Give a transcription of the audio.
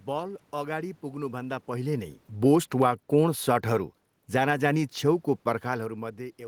बल अगाडि पुग्नुभन्दा पहिले नै बोस्ट वा कोण सटहरू जानाजानी छेउको पर्खालहरूमध्ये